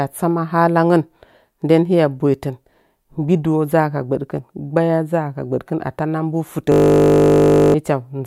tsama halangən den hiya boitɨn ngbidɨwo dzaa ka gbəɗkɨn gbaya dzana ka gbəɗkɨn atana mbu fɨtə hɨcha nza